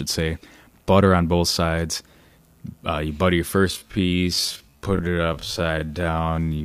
should say, butter on both sides. Uh, you butter your first piece, put it upside down. You